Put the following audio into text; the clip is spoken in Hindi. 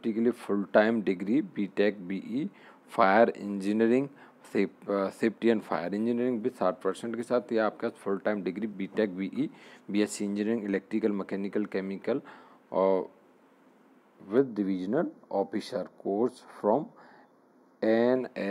के लिए full time degree BTech BE fire engineering safety and fire engineering भी साठ परसेंट के साथ या आपके पास full time degree B take BSc engineering electrical mechanical chemical और with divisional officer course from N